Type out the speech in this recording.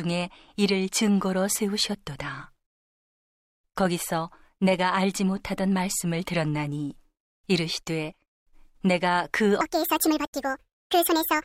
중에 이를 증거로 세우셨도다. 거기서 내가 알지 못하던 말씀을 들었나니 이르시되 내가 그 어깨에서 짐을 벗기고 그 손에서